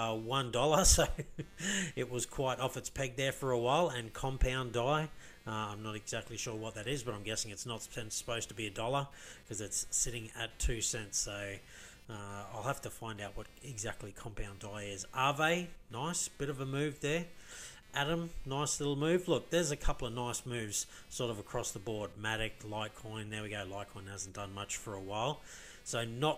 uh, one dollar. So it was quite off its peg there for a while. And compound DAI, uh, I'm not exactly sure what that is, but I'm guessing it's not supposed to be a dollar because it's sitting at two cents. So uh, I'll have to find out what exactly compound DAI is. Are they nice? Bit of a move there. Atom, nice little move. Look, there's a couple of nice moves sort of across the board. Matic, Litecoin, there we go. Litecoin hasn't done much for a while. So not